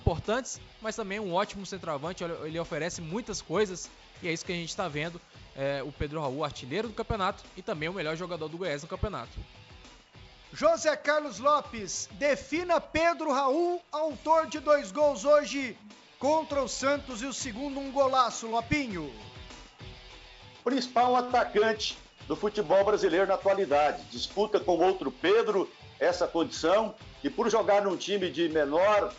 importantes, mas também é um ótimo centroavante, ele oferece muitas coisas e é isso que a gente está vendo. É, o Pedro Raul, artilheiro do campeonato e também o melhor jogador do Goiás no campeonato. José Carlos Lopes, defina Pedro Raul, autor de dois gols hoje contra o Santos e o segundo um golaço, Lopinho. Principal atacante do futebol brasileiro na atualidade. Disputa com outro Pedro essa condição e por jogar num time de menor